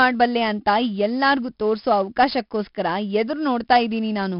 ಮಾಡ್ಬಲ್ಲೆ ಅಂತ ಎಲ್ಲರ್ಗೂ ತೋರ್ಸೋ ಅವ್ಕಾಶಕ್ಕೋಸ್ಕರ ಎದುರ್ನೋಡ್ತಾ ಇದೀನಿ ನಾನು.